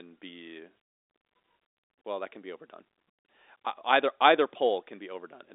be well that can be overdone. Either either pole can be overdone in